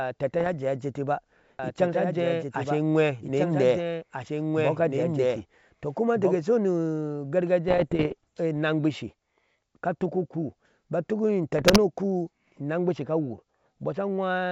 atete sha jea ajeti ba incen she jee asho angwee ni enee imbɔɔ ka ajee ajeti tɔ kuma inte ke sho ni ugargajiya ete enangbishi ka tuk uku bika tuk intete ni ukuu inangbishi ka wur imbɔɔ sha nwaa